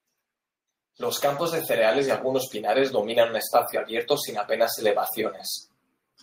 Los campos de cereales y algunos pinares dominan un espacio abierto sin apenas elevaciones.